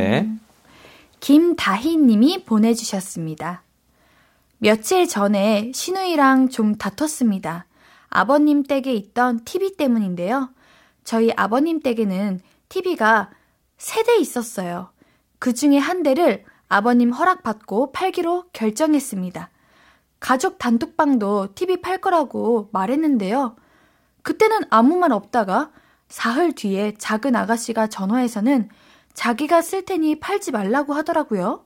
네. 김다희 님이 보내주셨습니다. 며칠 전에 신우이랑좀 다퉜습니다. 아버님 댁에 있던 TV 때문인데요. 저희 아버님 댁에는 TV가 세 대 있었어요. 그 중에 한 대를 아버님 허락받고 팔기로 결정했습니다. 가족 단톡방도 TV 팔 거라고 말했는데요. 그때는 아무 말 없다가 사흘 뒤에 작은 아가씨가 전화해서는 자기가 쓸 테니 팔지 말라고 하더라고요.